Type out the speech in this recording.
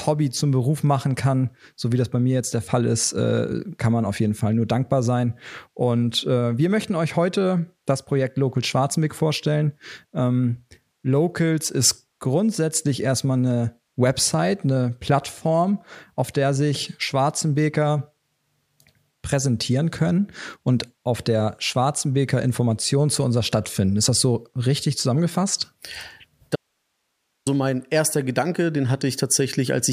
Hobby zum Beruf machen kann, so wie das bei mir jetzt der Fall ist, äh, kann man auf jeden Fall nur dankbar sein. Und äh, wir möchten euch heute das Projekt Locals Schwarzenbeck vorstellen. Ähm, Locals ist grundsätzlich erstmal eine Website, eine Plattform, auf der sich Schwarzenbeker präsentieren können und auf der Schwarzenbeker Informationen zu unserer Stadt finden. Ist das so richtig zusammengefasst? Das Also mein erster Gedanke, den hatte ich tatsächlich, als